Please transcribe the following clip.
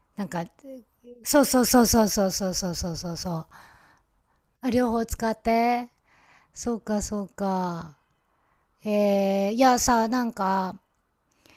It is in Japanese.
なんか、そうそうそうそうそうそうそうそうそうそうあ。両方使って。そうか、そうか。えー、いやさ、なんか、